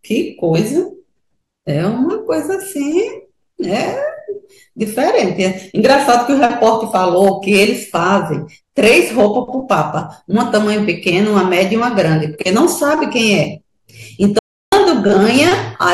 Que coisa. É uma coisa assim, né? Diferente. Engraçado que o repórter falou que eles fazem três roupas para o Papa, uma tamanho pequeno, uma média e uma grande, porque não sabe quem é. Então, quando ganha,